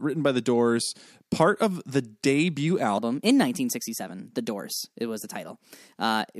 written by the doors part of the debut album in 1967 the doors it was the title uh, it